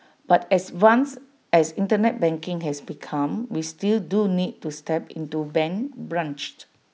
but as once as Internet banking has become we still do need to step into bank branch